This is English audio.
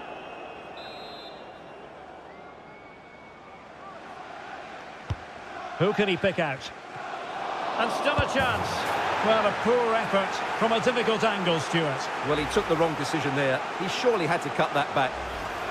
Who can he pick out? And still a chance. Well, a poor effort from a difficult angle, Stuart. Well, he took the wrong decision there. He surely had to cut that back.